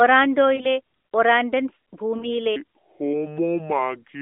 ഒറാൻഡോയിലെ ഒറാൻഡൻസ് ഭൂമിയിലെ ഹോമോ മാഗിയുടെ